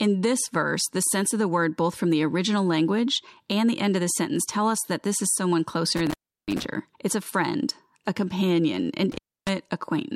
In this verse, the sense of the word, both from the original language and the end of the sentence, tell us that this is someone closer stranger. It's a friend, a companion, an intimate acquaintance,